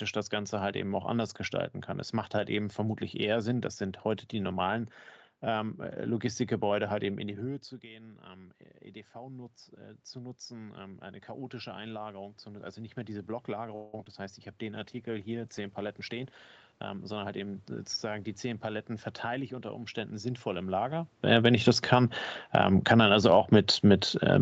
das Ganze halt eben auch anders gestalten kann. Es macht halt eben vermutlich eher Sinn, das sind heute die normalen ähm, äh, Logistikgebäude halt eben in die Höhe zu gehen, ähm, EDV nutz, äh, zu nutzen, eine chaotische Einlagerung, zu, also nicht mehr diese Blocklagerung, das heißt, ich habe den Artikel hier, zehn Paletten stehen ähm, sondern halt eben sozusagen äh, die zehn Paletten verteile ich unter Umständen sinnvoll im Lager, äh, wenn ich das kann. Ähm, kann dann also auch mit, mit